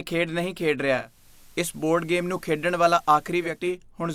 ਖੇਡ ਨਹੀਂ ਖੇਡ ਰਿਹਾ। ਇਸ ਬੋਰਡ ਗੇਮ ਨੂੰ ਖੇਡਣ ਵਾਲਾ ਆਖਰੀ ਵਿਅਕਤੀ ਹੁਣ